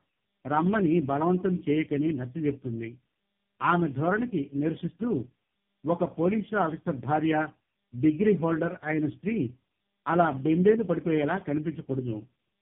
రమ్మని బలవంతం చేయకని నచ్చజెప్తుంది ఆమె ధోరణికి నిరసిస్తూ ఒక పోలీసు ఆఫీసర్ భార్య డిగ్రీ హోల్డర్ అయిన స్త్రీ అలా బెంబేలు పడిపోయేలా కనిపించకూడదు